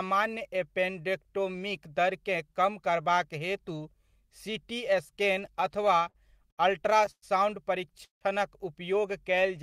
सामान्य एपेंडेक्टोमीक दरकेँ कम करबाक हेतु सीटी स्कैन अथवा अल्ट्रासाउंड परिक्षणक उपयोग कयल